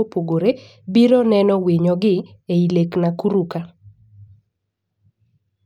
opogore biro neno winyo gi e lake Nakuru ka.